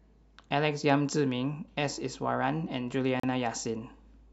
Alex Yam Ziming S Iswaran and Juliana Yasin